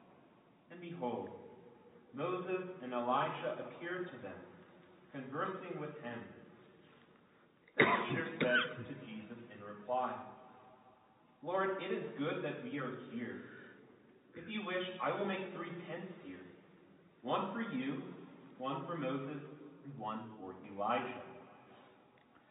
And behold, Moses and Elijah appeared to them, conversing with him. And Peter said to Jesus in reply, Lord, it is good that we are here. If you wish, I will make three tents here one for you, one for Moses, and one for Elijah.